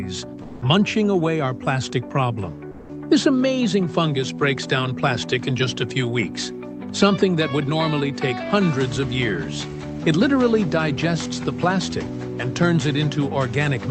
munching away our plastic problem. This amazing fungus breaks down plastic in just a few weeks, something that would normally take hundreds of years. It literally digests the plastic and turns it into organic